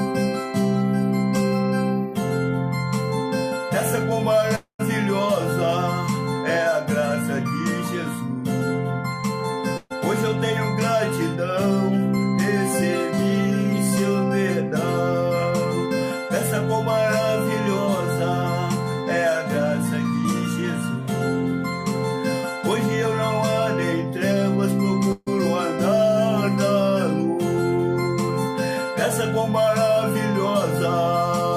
graça quão maravilhosa